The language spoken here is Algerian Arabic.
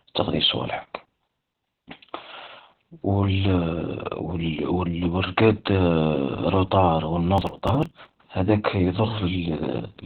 و تقضي صوالحك. والرقاد روطار والنوض روطار، هذاك يضر